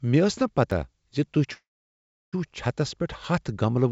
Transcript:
مےٚ ٲس نہٕ پتاہ زِ تۄہہ چھو چھتس پٮ۪ٹھ ہتھَ گملہٕ